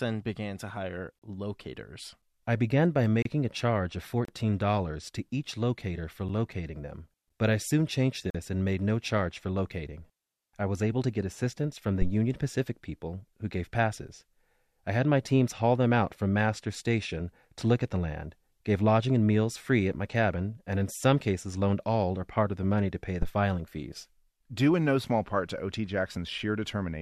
began to hire locators. I began by making a charge of $14 to each locator for locating them, but I soon changed this and made no charge for locating. I was able to get assistance from the Union Pacific people who gave passes. I had my teams haul them out from Master Station to look at the land, gave lodging and meals free at my cabin, and in some cases loaned all or part of the money to pay the filing fees. Due in no small part to O.T. Jackson's sheer determination,